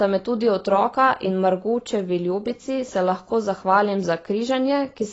me tudi otroka in Margučevi ljubici se lahko zahvalim za križanje, ki